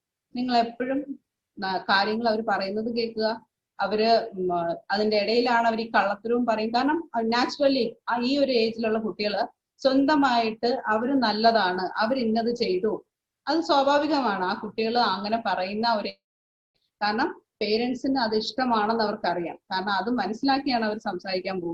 നിങ്ങൾ എപ്പോഴും കാര്യങ്ങൾ അവർ പറയുന്നത് കേൾക്കുക അവര് അതിന്റെ ഇടയിലാണ് അവർ ഈ കള്ളത്തരവും പറയും കാരണം നാച്ചുറലി ഈ ഒരു ഏജിലുള്ള കുട്ടികൾ സ്വന്തമായിട്ട് അവർ നല്ലതാണ് അവർ ഇന്നത് ചെയ്തു അത് സ്വാഭാവികമാണ് ആ കുട്ടികൾ അങ്ങനെ പറയുന്ന ഒരു കാരണം പേരൻസിന് അത് ഇഷ്ടമാണെന്ന് അവർക്കറിയാം കാരണം അത് മനസ്സിലാക്കിയാണ് അവർ സംസാരിക്കാൻ